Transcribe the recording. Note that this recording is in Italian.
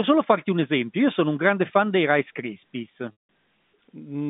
solo farti un esempio. Io sono un grande fan dei Rice Krispies. Mm,